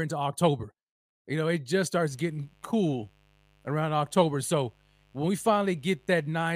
into October. You know, it just starts getting cool around October. So when we finally get that nice